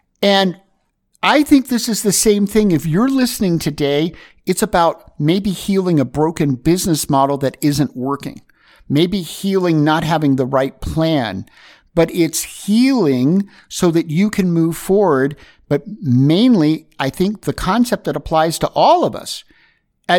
And I think this is the same thing. If you're listening today, it's about maybe healing a broken business model that isn't working, maybe healing not having the right plan, but it's healing so that you can move forward. But mainly, I think the concept that applies to all of us at